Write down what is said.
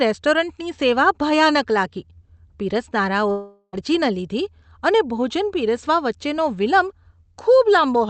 રેસ્ટોરન્ટની સેવા ભયાનક લાગી. પીરસનારાઓએ કાળજી ન લીધી અને ભોજન પીરસવા વચ્ચેનો વિલંબ ખૂબ લાંબો